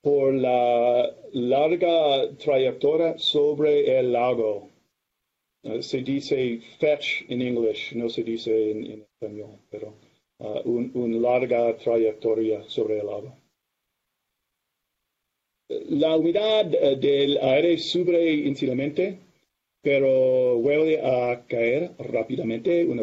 por la larga trayectoria sobre el lago. Eh, se dice fetch en inglés, no se dice en, español, pero uh, una larga trayectoria sobre el lago. La humedad eh, del aire sube intensamente, pero vuelve a caer rápidamente una